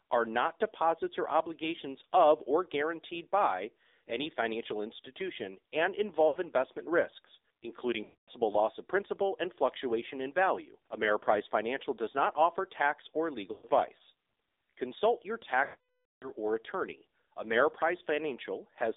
are not deposits or obligations of or guaranteed by any financial institution, and involve investment risks, including possible loss of principal and fluctuation in value. Ameriprise Financial does not offer tax or legal advice. Consult your tax or attorney Ameriprise Financial has